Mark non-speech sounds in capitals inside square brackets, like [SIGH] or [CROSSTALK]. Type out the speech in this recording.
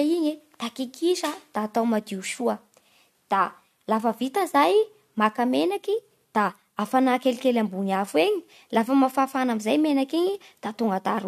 igny e da kikisa [NOISE] da atao madio soa; da lafa vita izay: maka menaky da hafana kelikely ambony afo egny, lafa mafafana amin'izay menak'igny da tonga da